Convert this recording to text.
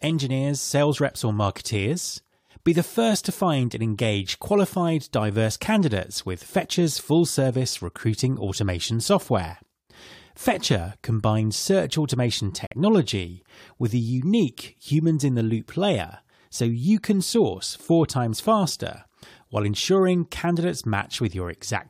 engineers, sales reps, or marketeers? Be the first to find and engage qualified, diverse candidates with Fetcher's full service recruiting automation software. Fetcher combines search automation technology with a unique humans in the loop layer so you can source four times faster while ensuring candidates match with your exact